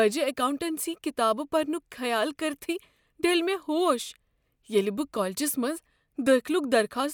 بجہ accountancy کتابہٕ پرنک خیال کرۍتھٕے ڈٔلۍ مےٚ ہوش ییٚلہ بہٕ کالجس منٛز دٲخلک درخاست